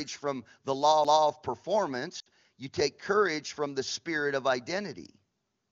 from the law of performance, you take courage from the spirit of identity.